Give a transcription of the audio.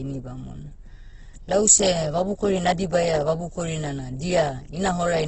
ini bamona. Lause vabukori nadibaia vabukorina na dia ina horai